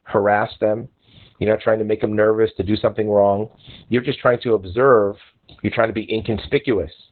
harass them. You're not trying to make them nervous to do something wrong. You're just trying to observe. You're trying to be inconspicuous.